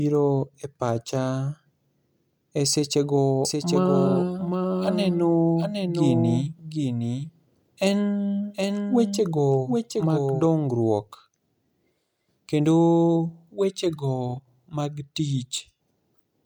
mabiro e pacha esechego ma aneno gini en wechego mag dongruok kendo wechego mag tich.